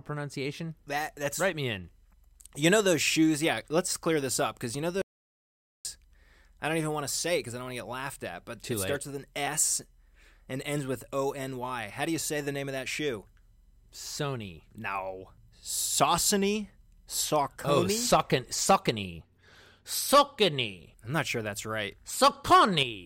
pronunciation? That That's Write me in. You know those shoes? Yeah, let's clear this up because you know those I don't even want to say because I don't want to get laughed at, but Too it late. starts with an S and ends with O N Y. How do you say the name of that shoe? Sony. No. Saucony? Saucony? Oh, Saucony. Saucony. I'm not sure that's right. Saucony.